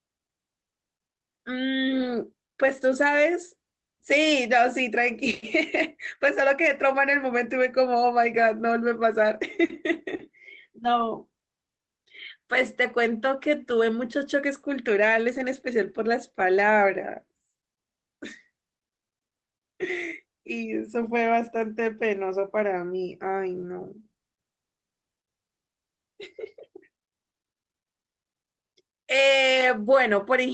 Mm, pues tú sabes, sí, no, sí, tranqui. Pues solo quedé trauma en el momento y me como, oh my God, no vuelve a pasar. No, pues te cuento que tuve muchos choques culturales, en especial por las palabras, y eso fue bastante penoso para mí. Ay, no. Eh, bueno, por